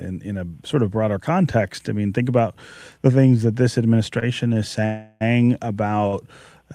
in, in a sort of broader context. I mean, think about the things that this administration is saying about.